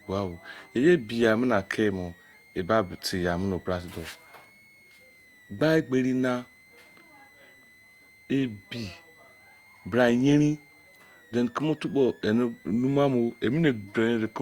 ebuah ye be ye me na ke eba ten ya mone. Ba egberi nau ebi bra yerui then komo otu kpo numu ma enene pre ti